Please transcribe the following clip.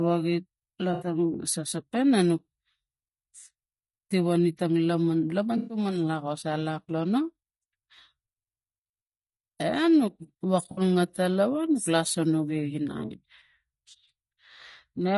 tiwam itam laman. laman tuman lakos alak lo no e nuk wokum ngat tam lava nuk lasono ginang. ne